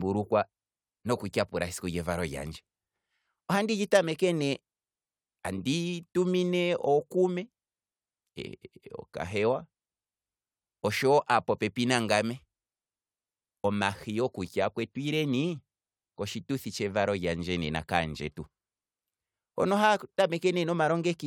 nokutya pula esiku lyevalo lyandje, ohandi tameke ne, andi tumine ookume ookahewa, otshowo aapopepi nangaye, omashiyo kutya akwetu ileni kotshituthi tshevalo lyandje nena kaandjetu, hono haa tameke ne nomalongekidho